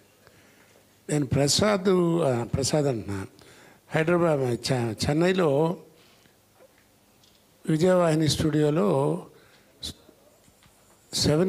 నేను ప్రసాద్ ప్రసాద్ అంటున్నా హైదరాబాద్ చెన్నైలో విజయవాహిని స్టూడియోలో సెవెన్